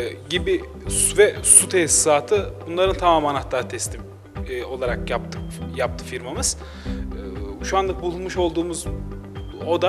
gibi su ve su tesisatı bunların tamamen hatta teslim e, olarak yaptık, yaptı firmamız. E, şu anda bulmuş olduğumuz o